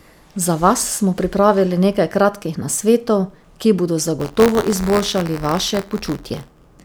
Za vas smo pripravili nekaj kratkih nasvetov, ki bodo zagotovo izboljšali vaše počutje!